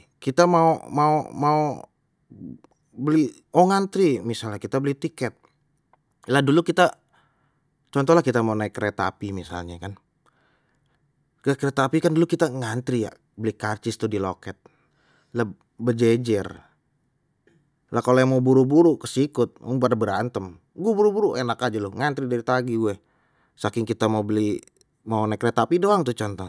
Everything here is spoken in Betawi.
kita mau mau mau beli oh ngantri, misalnye kita beli tiket lha dulu kita contoh lah kita mau naik kereta api misalnye kan, lah kereta api kan dulu kita ngantri ya beli karcis tuh di loket lah bejejer, lah kalau yang mau buru-buru kesikut pada berantem, gue buru-buru enak aje lu ngantri dari tadi gue, saking kita mau beli mau naik kereta api doang tuh contohnya,